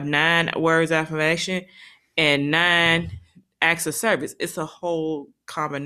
nine words affirmation and nine acts of service it's a whole